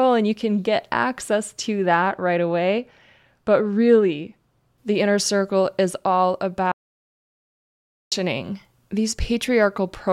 and you can get access to that right away. But really, the inner circle is all about deconditioning these patriarchal